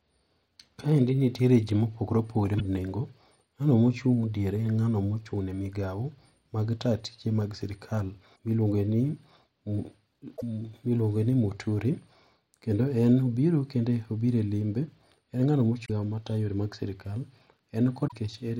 Kaendi nitiere ji ma opogore opogore nengo, ngano ma ochung diere en ng'ano mochung ne migao mag ta tije mag sirikal iluonge ni Muturi kendo en obiro kende obiro e limbe, en ng'ano mochung' migao matayo yore mag sirikal .En koda nikech en